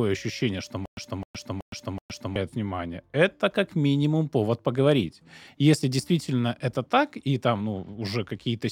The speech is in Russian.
ощущение, что моя обращает внимание, это как минимум повод поговорить. Если действительно это так, и там, ну, уже какие-то